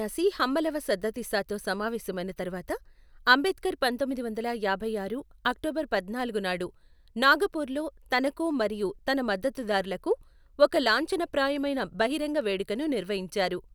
సన్యాసి హమ్మలవ సద్దతిస్సాతో సమావేశమైన తరువాత, అంబేడ్కర్ పంతొమ్మిది వందల యాభై ఆరు అక్టోబరు పద్నాలుగు నాడు, నాగపూర్లో తనకు మరియు తన మద్దతుదారులకు ఒక లాంఛనప్రాయమైన బహిరంగ వేడుకను నిర్వహించారు.